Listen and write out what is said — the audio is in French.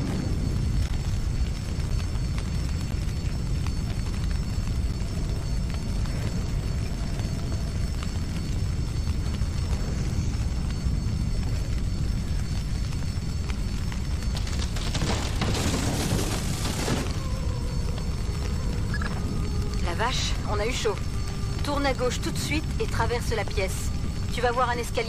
vache, on a eu chaud. Tourne à gauche tout de suite et traverse la pièce. Tu vas voir un escalier